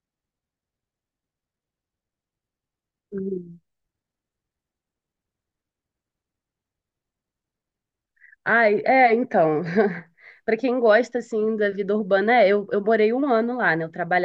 Uhum. Ai, é, então. para quem gosta assim da vida urbana, é, eu, eu morei um ano lá, né? Eu trabalhava